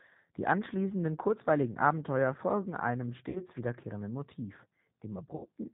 Die anschließenden kurzweiligen Abenteuer folgen einem stets wiederkehrenden Motiv: dem abrupten